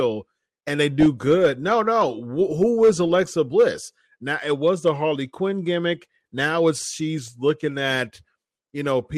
heel, and they do good. No, no. W- who was Alexa Bliss? Now it was the Harley Quinn gimmick. Now it's she's looking at you know